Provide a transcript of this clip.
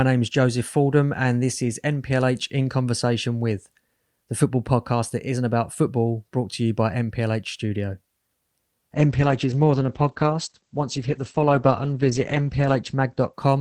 name is Joseph Fordham, and this is NPLH in Conversation with, the football podcast that isn't about football, brought to you by NPLH Studio. NPLH is more than a podcast. Once you've hit the follow button, visit NPLHmag.com